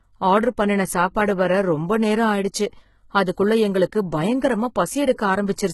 order பண்ணுன சாப்பாடு வர ரொம்ப நேரம் ஆயிடுச்சு, அதுக்குள்ள எங்களுக்கு பயங்கரமா பசியெடுக்க ஆரம்பிச்சிருச்சு